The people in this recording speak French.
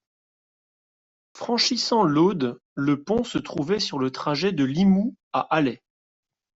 Franchissant l'Aude, le pont se trouvait sur le trajet de Limoux à Alet.